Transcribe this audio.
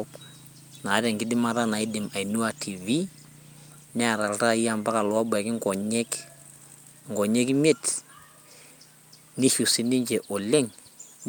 naata enkidimata naaidim ainua tv neeta ltai mpaka loobaiki nkonyek imiet nishiu siininche oleng